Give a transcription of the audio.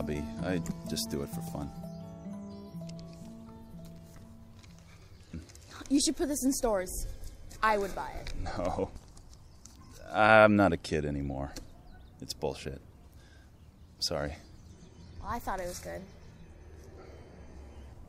hobby. I just do it for fun. You should put this in stores. I would buy it. No. I'm not a kid anymore. It's bullshit. Sorry. Well, I thought it was good.